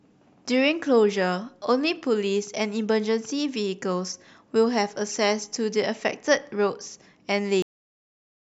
during closure only police and emergency vehicles will have access to the affected roads and